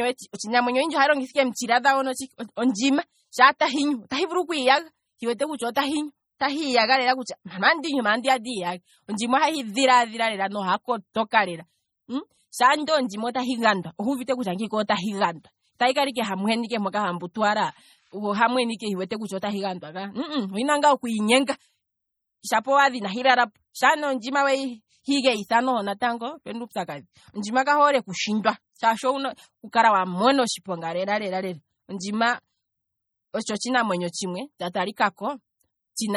otshinamwenyo oyindji ohayi longitha ike em'tshila dhawo notshike, ondjima sha tahi nyu, otahi vulu okwiiyaga hi wete kutya otahi nyu, otahi iyaga, ondjima ahi vulu kwiiyaga kutya mpano otandi nyu, andiya ndiiyage, ondjima ohahi dhilaadhila noha kotoka lela, shaa nde ondjima otahi gandwa, ohuuvite lela kutya ngika otahi gandwa, itahi kala ike hamwena ike ha mbutuwala ho hitshi kutya otahi gandwa ka, ohina wala okwiinyenga, shapo owaadha inahi lalapo, sha ne ondjima wehi geyitha noho natango, opena uupyakadhi ondjima kayi hole okushindwa, owuna oku kala wamona otshiponga lela lela, ondjima otsho itshinamwenyo tshimwe tsha talikako tshina